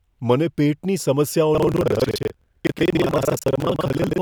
મને પેટની સમસ્યાઓનો ડર છે, કે તે મારા સત્રમાં ખલેલ